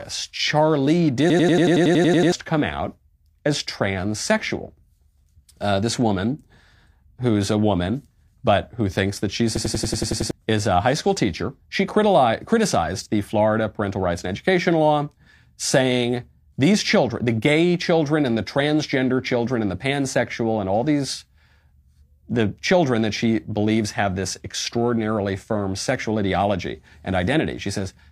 heiress, Charlie Disney, just come out as transsexual. Uh, this woman, who's a woman, but who thinks that she's is a high school teacher. She criticized the Florida parental rights and education law, saying these children, the gay children and the transgender children and the pansexual and all these, the children that she believes have this extraordinarily firm sexual ideology and identity. She says